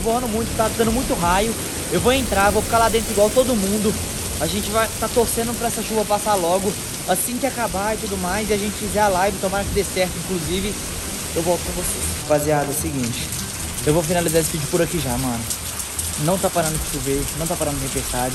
trovoando muito, tá dando muito raio. Eu vou entrar, vou ficar lá dentro igual todo mundo. A gente vai tá torcendo pra essa chuva passar logo assim que acabar e tudo mais, e a gente fizer a live, tomara que dê certo, inclusive, eu volto com vocês. Rapaziada, é o seguinte, eu vou finalizar esse vídeo por aqui já, mano. Não tá parando de chover, não tá parando de tempestade.